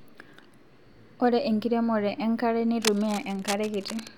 Ore enkiremore enkare nitumia enkare kiti